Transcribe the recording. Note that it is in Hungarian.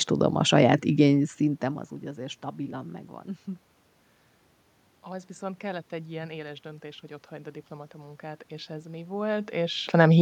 tudom, a saját igény szintem az úgy azért stabilan megvan. Ahhoz viszont kellett egy ilyen éles döntés, hogy ott hagyd a diplomata munkát, és ez mi volt, és nem